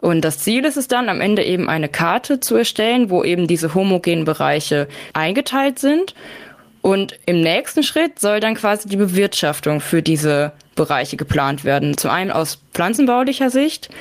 Und das Ziel ist es dann, am Ende eben eine Karte zu erstellen, wo eben diese homogenen Bereiche eingeteilt sind. Und im nächsten Schritt soll dann quasi die Bewirtschaftung für diese Bereiche geplant werden. Zum einen aus pflanzenbaulicher Sicht